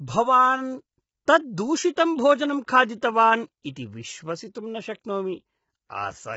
भवान् तत् दूषितं भोजनं खादितवान् इति विश्वसितुं न शक्नोमि।